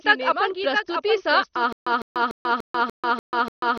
cinema गीतक अपन प्रस्तुतिसँ अहाँ कऽ